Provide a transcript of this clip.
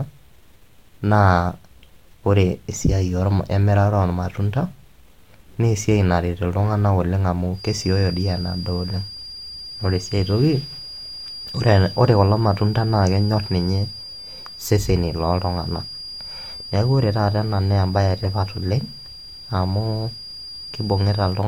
naa ore esiai emirata oolmatunda, naa esiai naret iltnganak oleng amu kesioyo enadoolta. ore sii ae toki, ore kulo matunda naa kenyor ninye seseni looltunganak. neeku ore taata ena naa embae etipat oleng. amu kibungita